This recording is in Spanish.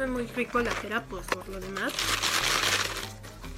muy rico la cera, pues, por lo demás.